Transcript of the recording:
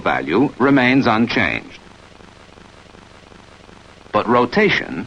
value remains unchanged, but rotation